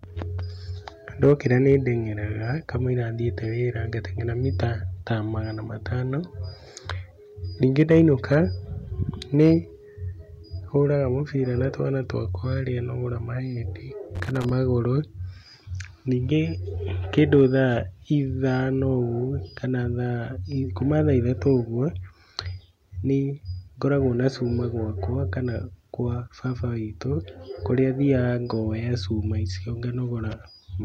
Ndokĩra nĩndeng'eraga kamũira thiĩte wĩra ngateng'era ta mita magana matano ningĩ ndainũka nĩhũraga mũbira na twana twakwa arĩ nogore mahĩndĩ kana magũrũ ningĩ kĩndũ thaa ithano ũguo kana kuma thaa ithatũ ũguo nĩngoragwo na cuma gwakwa kana gwa baba witũ kũrĩa thiaga ngoya cuma icio nganogora